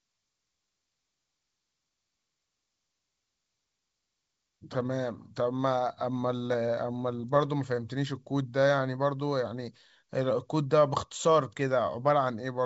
تمام طب ما اما ال... اما ال... برضه ما فهمتنيش الكود ده يعني برضه يعني الكود ده باختصار كده عبارة عن ايه